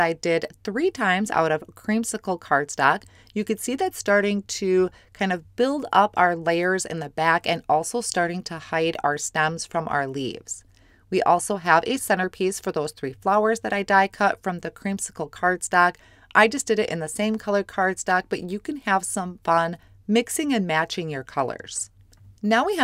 I did three times out of creamsicle cardstock. You could see that starting to kind of build up our layers in the back and also starting to hide our stems from our leaves. We also have a centerpiece for those three flowers that I die cut from the creamsicle cardstock. I just did it in the same color cardstock, but you can have some fun mixing and matching your colors. Now we